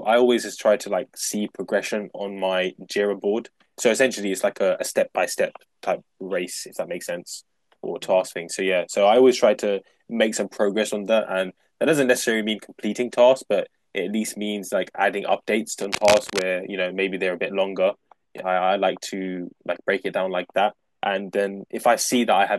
i always just try to like see progression on my jira board so essentially it's like a, a step-by-step type race if that makes sense or task thing so yeah so i always try to make some progress on that and that doesn't necessarily mean completing tasks but it at least means like adding updates on tasks where you know maybe they're a bit longer Yeah, I, I like to like break it down like that and then if I see that I have